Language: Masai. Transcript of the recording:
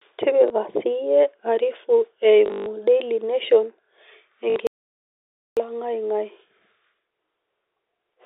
tipika siiyie arifu eeyimu daily nation ee enkijape ilang'ang'e